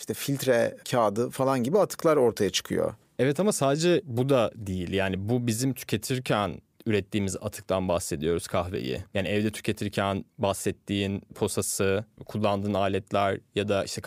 işte filtre kağıdı falan gibi atıklar ortaya çıkıyor. Evet ama sadece bu da değil. Yani bu bizim tüketirken ürettiğimiz atıktan bahsediyoruz kahveyi. Yani evde tüketirken bahsettiğin posası, kullandığın aletler ya da işte